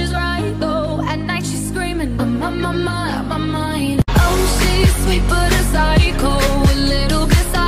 right though.